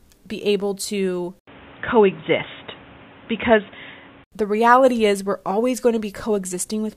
be able to coexist because the reality is we're always going to be coexisting with